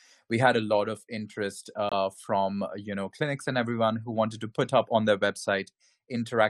we had a lot of interest uh, from you know clinics and everyone who wanted to put up on their website interactive